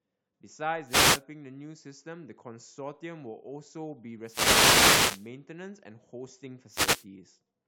besides developing the new system the consortium will also be responsible for maintenance and hosting facilities